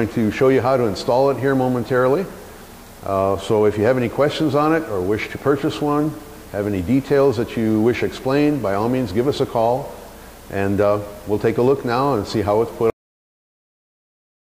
to show you how to install it here momentarily. Uh, so if you have any questions on it or wish to purchase one, have any details that you wish explained, by all means give us a call and uh, we'll take a look now and see how it's put